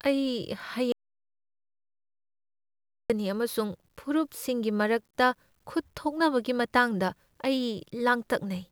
ꯑꯩ ꯍꯌꯦꯡ ꯆꯠꯀꯅꯤ ꯑꯃꯁꯨꯡ ꯐꯨꯔꯨꯞꯁꯤꯡꯒꯤ ꯃꯔꯛꯇ ꯈꯨꯠ ꯊꯣꯛꯅꯕꯒꯤ ꯃꯇꯥꯡꯗ ꯑꯩ ꯂꯥꯡꯇꯛꯅꯩ ꯫